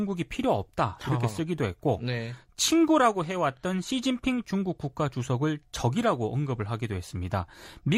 중국이 필요 없다 이렇게 아. 쓰기도 했고 네. 친구라고 해왔던 시진핑 중국 국가 주석을 적이라고 언급을 하기도 했습니다.